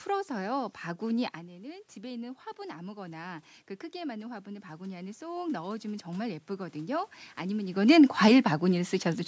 풀어서요. 바구니 안에는 때는 집에 있는 화분 아무거나 그 크기에 맞는 화분을 바구니 안에 쏙 넣어주면 정말 예쁘거든요. 아니면 이거는 과일 바구니를 쓰셔도